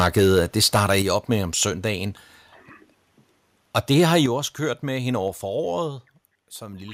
at det starter I op med om søndagen. Og det har I jo også kørt med hen over foråret, som en lille